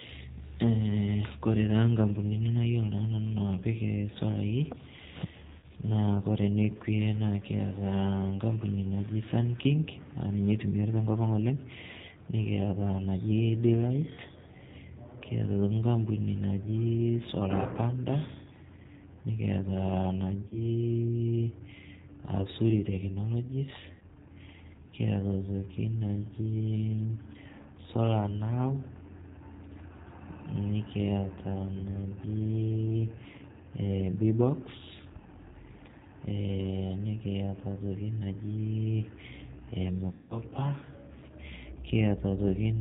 Kore taa nkampunini nayolo naa nanu napik solai naa kore nekwe, naa kiata nkampuni naji Sunking, naa ninye eitumiari tenkopang' oleng' nikiata naji D- light, kiata otoki nkampuni naji solar panda, nikiata naji Zuri technologies, nikiata otoki naji solar Nau, nikiata naji solar B-box enikiata otoki naji Mkopa, kiata otoki